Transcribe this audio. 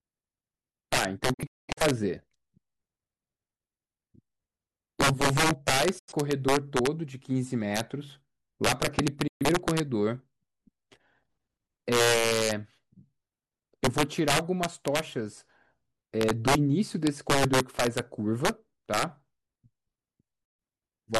Tá, então o que que eu vou fazer? Eu vou voltar esse corredor todo de 15 metros, lá para aquele primeiro corredor. É, eu vou tirar algumas tochas, é, do início desse corredor que faz a curva, tá? Vou